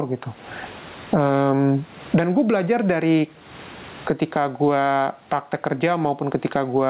gitu um, dan gue belajar dari ketika gue praktek kerja maupun ketika gue